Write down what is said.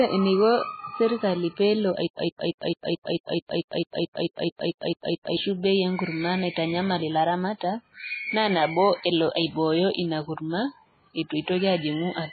eneiko sirkali peelo arashu bei enkurma naitanyamal ilaramatak naa nabo elo aibooyo ina kurma eitu eitoki ajing'u